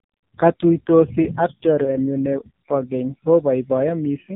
katutosi ak choruenyu nebo keny ko koibaibaiya mising'